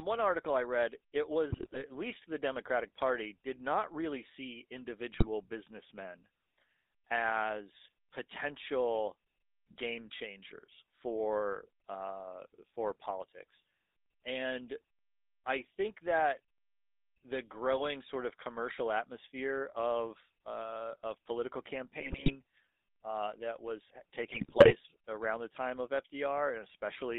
one article I read, it was at least the Democratic Party did not really see individual businessmen as potential game changers for uh, for politics, and I think that the growing sort of commercial atmosphere of uh, of political campaigning uh, that was taking place around the time of FDR, and especially